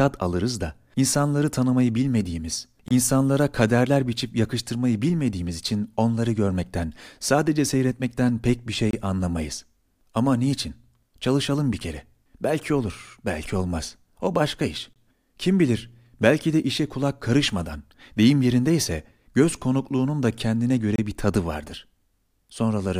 tat alırız da insanları tanımayı bilmediğimiz, insanlara kaderler biçip yakıştırmayı bilmediğimiz için onları görmekten, sadece seyretmekten pek bir şey anlamayız. Ama niçin? Çalışalım bir kere. Belki olur, belki olmaz. O başka iş. Kim bilir Belki de işe kulak karışmadan, deyim yerindeyse göz konukluğunun da kendine göre bir tadı vardır. Sonraları